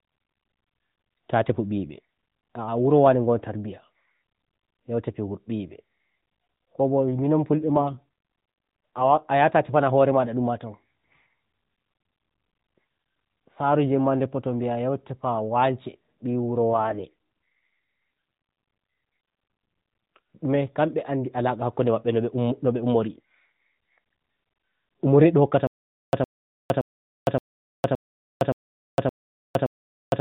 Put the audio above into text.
tefi mbiyibe a'a wuro wane ngo won tarbiyyayau tefoi mbiyi mbeko bo minon fulbe ma a yata tefana hore mada ndumma tausaroje en ma ndeppoto mbi'a yah tefa wance mbi wuro wanendume hambe andi alaka mabbe no nbe ummiriumurni ndum hokkata